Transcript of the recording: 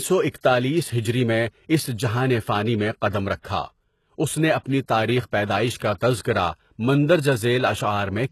سو اکتالیس ہجری میں اس جہان فانی میں قدم رکها اس نے اپنی تاریخ پیدایش کا تذکره مندرجہ ذیل اشعار میں